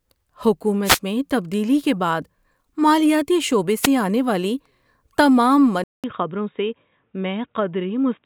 حکومت میں تبدیلی کے بعد مالیاتی شعبے سے آنے والی تمام منفی خبروں سے میں قدرے